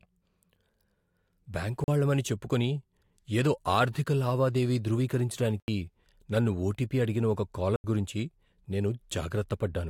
Bank వాళ్ళమని చెప్పుకొని, ఏదో ఆర్థిక లావాదేవీ ధృవీకరించడానికి నన్ను ఓటిపి అడిగిన ఒక కాలర్ గురించి నేను జాగ్రత్తపడ్డాను.